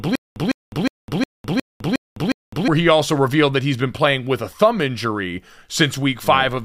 oblique where he also revealed that he's been playing with a thumb injury since week five of